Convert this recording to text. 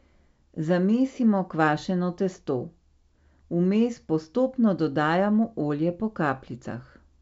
Zamesimo kvašeno testo, vmes postopno dodajamo olje po kapljicah.